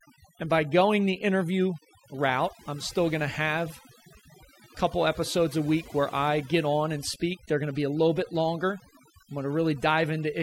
And by going the interview route, I'm still going to have a couple episodes a week where I get on and speak. They're going to be a little bit longer. I'm going to really dive into